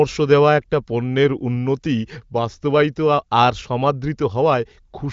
দেওয়া একটি পণ্যের উন্নতি বাস্তবায়িত আর সমাদৃত হওয়ায়